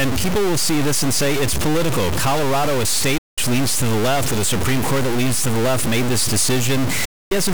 And people will see this and say it's political. Colorado, a state which leans to the left, with a Supreme Court that leans to the left, made this decision. hasn't